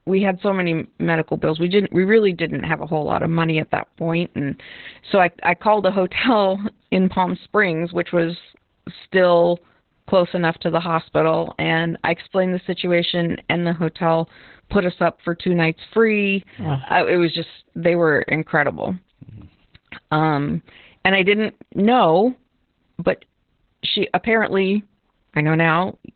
we had so many medical bills. We didn't we really didn't have a whole lot of money at that point and so I I called a hotel in Palm Springs which was still close enough to the hospital and I explained the situation and the hotel put us up for two nights free. I, it was just they were incredible. Um and I didn't know but she apparently I know now